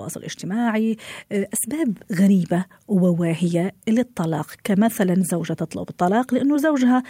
التواصل الاجتماعي آه، أسباب غريبة وواهية للطلاق كمثلا زوجة تطلب الطلاق لأنه زوجها